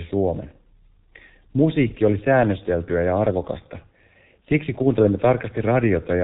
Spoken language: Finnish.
Suomen. Musiikki oli säännösteltyä ja arvokasta. Siksi kuuntelemme tarkasti radiota ja